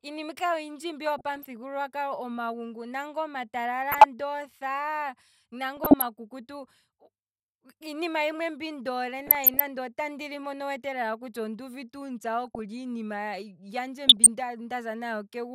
iinima ike oyindji mbi yopamuthigululwakalo, omagungu, iinima ike oyindji mbi yopamuthigululwakalo, omagungu naanga omatalala andi otha, naanga omakukutu, iinima yimwe mbi ndoole nayi, nande andili mpono owu wete lela kutya onduuvite uuntsa okulya iinima yandje mbi ndaa nayo kegumbo,